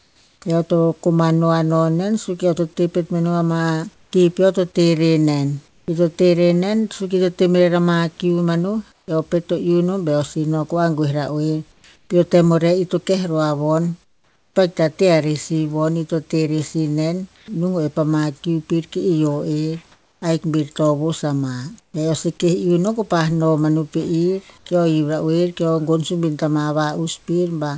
Eo to koman no a noh nen suk eo to teh pet ama ti peo to teh re nen. I to teh re nen suk ito teh merer ama kiu manu, eo pet to iuh no ba eo si no ko angue ra oer pi o tem o reh ito keh roh a von. Pa ikta teh are si von ito teh reh si nen, nung o ama kiu pir ki ioh er, ahik bir ta vos ama. E eo seke iuh no ko pa no manu pe ir, keo hiv ra oer keo gon sumbin tama va'i pir ba.